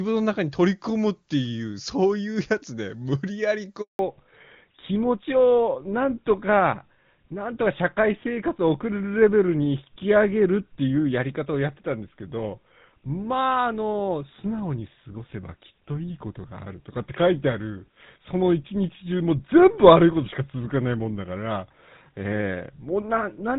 分の中に取り込むっていう、そういうやつで、無理やりこう、気持ちをなんとかなんとか社会生活を送るレベルに引き上げるっていうやり方をやってたんですけどまああの素直に過ごせばきっといいことがあるとかって書いてあるその一日中もう全部悪いことしか続かないもんだから、えー、もう何